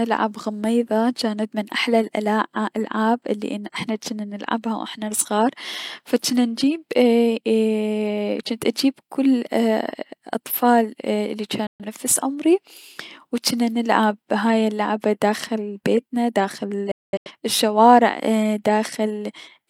العب غميظة جانت من احلى الا الألعاب الي احنا جنا نلعبها و جنا صغار، فجنا نجيب ايي- جنت اجيب كل الأطفال الي جانو بنفس عمري و جنا نلعب هاي اللعبة داخل بيتنا داخل الشوارع داخل ال